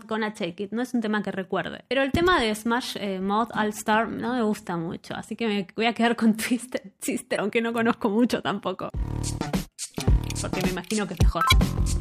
gonna take it. No es un tema que recuerde. Pero el tema de Smash eh, Mod All Star no me gusta mucho, así que me voy a quedar con Twisted Sister, aunque no conozco mucho tampoco. Porque me imagino que es mejor.